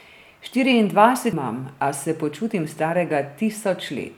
Štiriindvajset imam, a se počutim starega tisoč let.